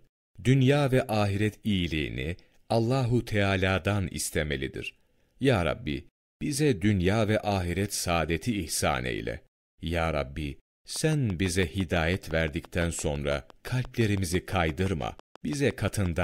Dünya ve ahiret iyiliğini Allahu Teala'dan istemelidir. Ya Rabbi, bize dünya ve ahiret saadeti ihsan eyle. Ya Rabbi, sen bize hidayet verdikten sonra kalplerimizi kaydırma, bize katından